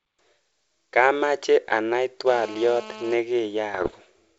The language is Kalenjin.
Kamache anai twaliot nekeyaku.